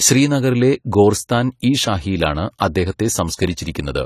ശ്രീനഗറിലെ ഗോർസ്താൻ ഇ ഷാഹിയിലാണ് അദ്ദേഹത്തെ സംസ്കരിച്ചിരിക്കുന്നത്.